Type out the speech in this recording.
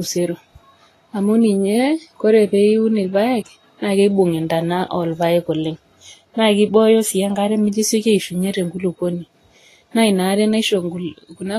enkusero, amu ninye, ore pee iun irpaek naa kibung intona orpaek oleng, na kiboyo si enkare pemesioki aishunye tenkulupuoni, naa ina are naisho kuna